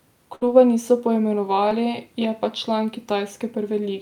Kluba niso poimenovali, je pa član kitajske prve